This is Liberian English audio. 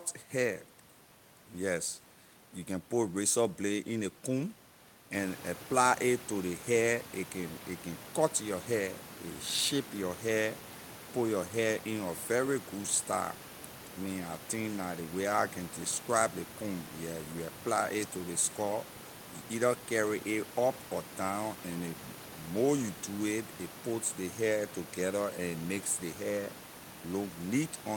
hair yes you can put razor blade in ley comb and apply it to ley hair a can a can cut your hair a shape your hair put your hair in a very good style me I think la ley way how I can describe ley comb yeah you apply a to ley skull you either carry a up or down and ley more you do it it put ley hair together and makes ley hair look neat on